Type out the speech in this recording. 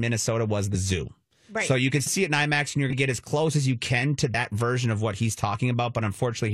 Minnesota was zoo. Right. So you can see it in IMAX, and you're to get as close as you can to that version of what he's talking about. But unfortunately,